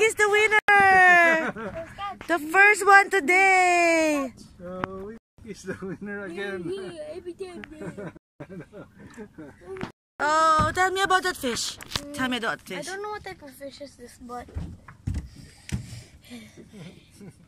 is the winner! the first one today! So, Week is the winner again. oh, tell me about that fish. Tell me about that fish. I don't know what type of fish is this, but...